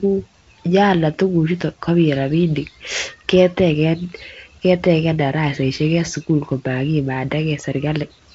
tuguk ye alda tuguchuton kobit rabinik ketegen darasaisiek en sukul komakimanda ge serkali